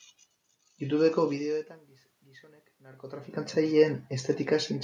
Youtubeko bideoetan gizonek narkotrafikatzaileen estetika